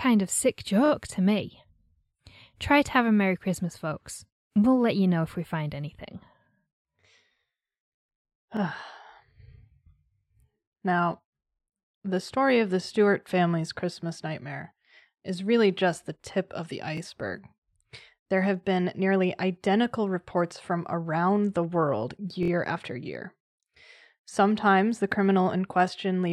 kind of sick joke to me. Try to have a Merry Christmas, folks. We'll let you know if we find anything. now, the story of the Stewart family's Christmas nightmare is really just the tip of the iceberg there have been nearly identical reports from around the world year after year. Sometimes the criminal in question